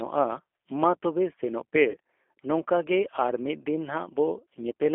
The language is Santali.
ᱥᱮᱱᱚᱜᱼᱟ ᱢᱟ ᱛᱚᱵᱮ ᱥᱮᱱᱚᱜᱼᱯᱮ, ᱱᱚᱝᱠᱟᱜᱮ ᱟᱨ ᱢᱤᱫ ᱫᱤᱱ ᱱᱟᱜ ᱵᱚ ᱧᱮᱯᱮᱞᱟ